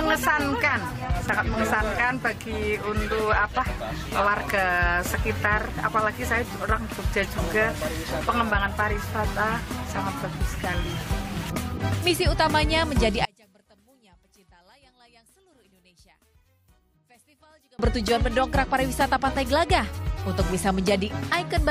mengesankan, sangat mengesankan bagi untuk apa warga sekitar, apalagi saya orang Jogja juga pengembangan pariwisata sangat bagus sekali. Misi utamanya menjadi ajang bertemunya pecinta layang-layang seluruh Indonesia. Festival juga bertujuan mendongkrak pariwisata Pantai Gelagah untuk bisa menjadi ikon